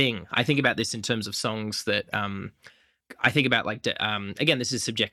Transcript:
thing. I think about this in terms of songs that um, I think about like um, again, this is subjective